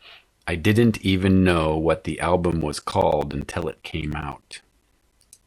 I didn't even know what the album was called until it came out.